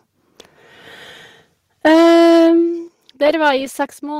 Der var jeg i seks måneder.